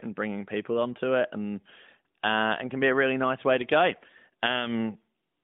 and bringing people onto it, and uh, and can be a really nice way to go. Um,